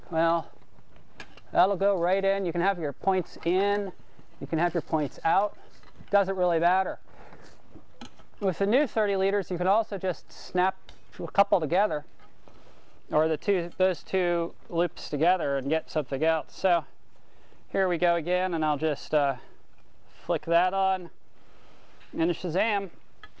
Well, that'll go right in. You can have your points in. You can have your points out. Doesn't really matter. With the new 30 liters, you can also just snap a couple together or the two those two loops together and get something else. So here we go again and I'll just uh, flick that on and Shazam